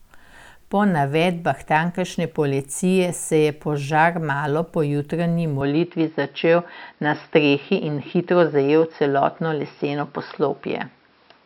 Po navedbah tamkajšnje policije se je požar malo po jutranji molitvi začel na strehi in hitro zajel celotno leseno poslopje.